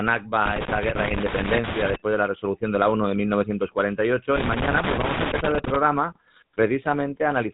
Nakba, esa guerra de independencia después de la resolución de la ONU de 1948 y mañana pues vamos a empezar el programa precisamente